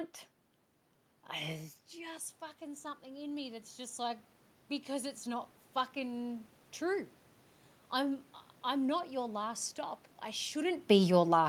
There's just fucking something in me that's just like, because it's not fucking true. I'm I'm not your last stop. I shouldn't be your last